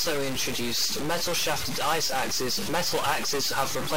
introduced metal-shafted ice axes; metal axes have replaced